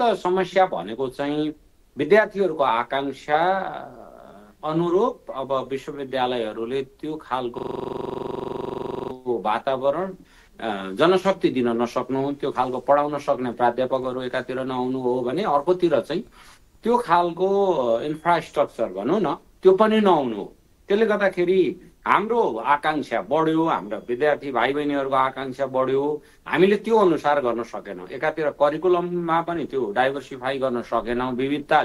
समस्या भनेको चाहिँ विद्यार्थीहरूको आकाङ्क्षा अनुरूप अब विश्वविद्यालयहरूले त्यो खालको खालको वातावरण जनशक्ति दिन नसक्नु त्यो खालको पढाउन सक्ने प्राध्यापकहरू एकातिर नआउनु हो भने अर्कोतिर चाहिँ त्यो खालको इन्फ्रास्ट्रक्चर भनौँ न त्यो पनि नआउनु हो त्यसले गर्दाखेरि हाम्रो आकाङ्क्षा बढ्यो हाम्रो विद्यार्थी भाइ बहिनीहरूको आकाङ्क्षा बढ्यो हामीले त्यो अनुसार गर्न सकेनौँ एकातिर करिकुलममा पनि त्यो डाइभर्सिफाई गर्न सकेनौँ विविधता